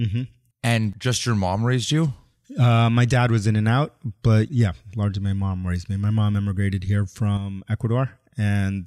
Mm-hmm. And just your mom raised you? Uh, my dad was in and out, but yeah, largely my mom raised me. My mom immigrated here from Ecuador and